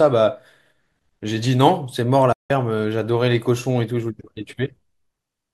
bah, j'ai dit non, c'est mort la ferme. Euh, J'adorais les cochons et tout, je voulais pas les tuer.